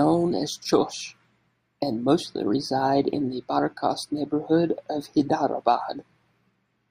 known as Chaush and mostly reside in the Barkas neighbourhood of Hyderabad.